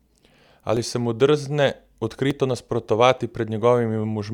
Ali se mu drzne odkrito nasprotovati pred njegovimi možmi